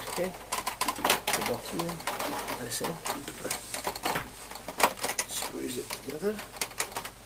okay the bottom then the in. squeeze it together